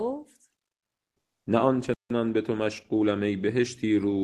گفت نه آنچنان به تو مشغولم ای بهشتی روی